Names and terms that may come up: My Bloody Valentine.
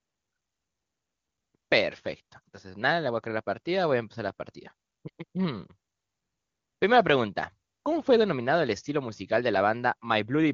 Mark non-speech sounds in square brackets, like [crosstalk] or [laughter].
Perfecto. Entonces, nada, le voy a crear la partida, voy a empezar la partida. [clears throat] Ujú. Primera pregunta. ¿Cómo fue denominado el estilo musical de la banda My Bloody